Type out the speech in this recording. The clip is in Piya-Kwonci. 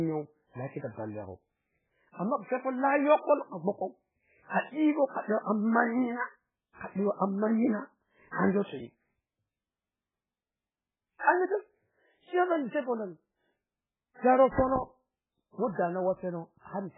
manyho lahkhe ta ballegho amma khakephe lah yhokhol khadhiyho anmanyhina khadhiyho anmanyhina angigye wah tayhim angigyam siyasa nhitephonha ta rhosohnoh wah dhano wassanho harnhitepho